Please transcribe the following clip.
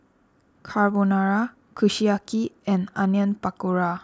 Carbonara Kushiyaki and Onion Pakora